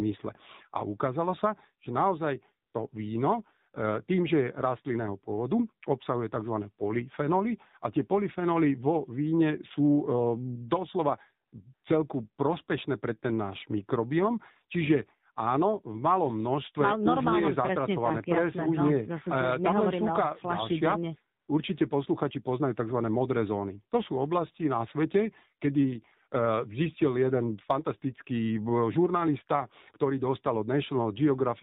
zmysle. A ukázalo sa, že naozaj to víno e, tým, že je rastlinného pôvodu, obsahuje tzv. polyfenoly a tie polyfenoly vo víne sú e, doslova celku prospešné pre ten náš mikrobiom, čiže áno, v malom množstve Mal, už nie je zatracované. Presne, tak, presne, už no, nie je. Tam len súka ďalšia. Denne určite posluchači poznajú tzv. modré zóny. To sú oblasti na svete, kedy e, zistil jeden fantastický e, žurnalista, ktorý dostal od National Geographic